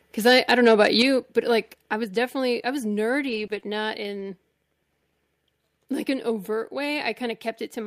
Because I, I don't know about you, but like I was definitely I was nerdy, but not in like an overt way. I kind of kept it to